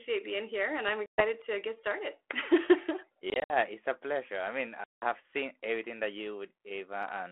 being here, and I'm excited to get started. Yeah, it's a pleasure. I mean, I have seen everything that you would ever, and